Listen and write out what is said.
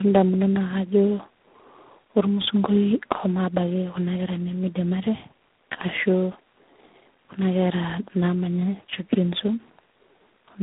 idamunot naa olashumbai oshomo airorokira naa manya children home, kuna